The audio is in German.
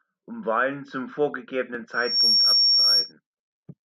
um Wahlen zum vorgegebenen Zeitpunkt abzuhalten.